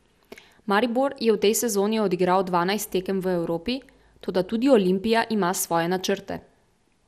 Maribor je v tej sezoni odigral dvanajst tekem v Evropi, toda tudi Olimpija ima svoje načrte.